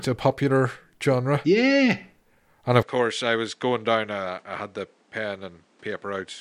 a popular genre. Yeah. And of course, I was going down. Uh, I had the pen and paper out,